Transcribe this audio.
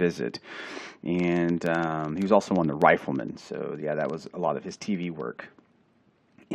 revisit. And um, he was also on The Rifleman. So, yeah, that was a lot of his TV work.